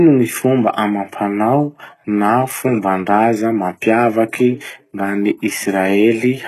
Ino gny fomba amam-panao na fomban-draza mampiavaky gn'any Israely